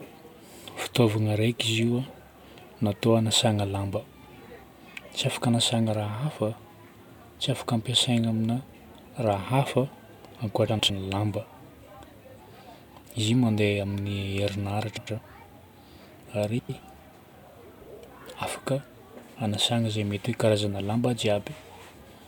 Fitaovagna raika izy io natao hagnasana lamba. Tsy afaka agnasana raha hafa an. Tsy afaka ampiasaigna amina raha hafa ankoatra ny lamba. Izy io mandeha amin'ny herinaratra ary afaka agnasana zay mety hoe karazagna lamba jiaby.